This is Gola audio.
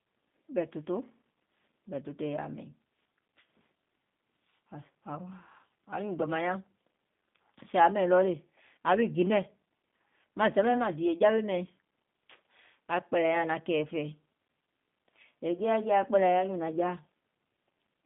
ɓɛ̀ toto, ɓɛ̀ toto è yaȧ mɛ̀iŋ, aŋ nyùùŋ gbȧmȧŋ nyaŋ sèè aŋ mɛ̀iŋ ready, aŋ wi genɛ̀, maŋ zɛmɛɛŋ mȧŋ dìì è jawe mɛ̀iŋ, aŋ kpɛ̀ɛ̀lɛ̀ nyaŋ kɛ̀ɛ̀fɛ̀ɛ̀, è jeȧ jɛ̀i aŋ kpɛ̀ɛ̀lɛ̀ nyaŋ nyùnȧŋ jaȧ